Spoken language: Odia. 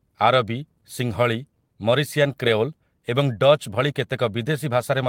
ଆରବୀ, ସିଂହଳୀ, ମରିସିଆନ୍ କ୍ରେଓଲ୍ ଏବଂ ଡଚ୍ ଭଳି କେତେକ ବିଦେଶୀ ଭାଷାରେ